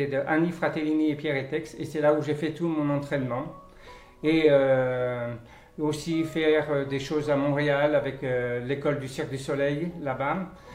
de Annie Fratellini et Pierre Etex. Et c'est là où j'ai fait tout mon entraînement. Et aussi faire des choses à Montréal avec l'école du Cirque du Soleil là-bas.